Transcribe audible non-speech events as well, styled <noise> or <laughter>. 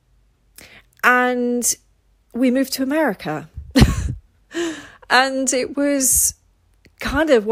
and we moved to America. <laughs> and it was kind of